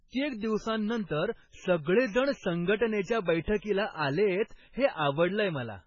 कित्येक दिवसांनंतर सगळेजण संघटनेच्या बैठकीला आलेयत हे आवडलंय मला.